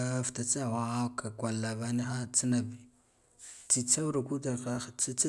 futa saghaha ka kal lava nika tsinabi tsitsa iran tsitsa